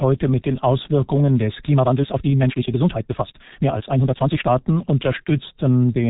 heute mit den Auswirkungen des Klimawandels auf die menschliche Gesundheit befasst. Mehr als 120 Staaten unterstützten den,